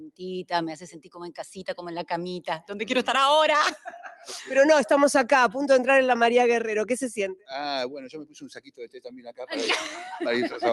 garrientita, me hace sentir como en casita, como en la camita, donde quiero estar ahora. Pero no, estamos acá, a punto de entrar en la María Guerrero. ¿Qué se siente? Ah, bueno, yo me puse un saquito de té también acá para, ir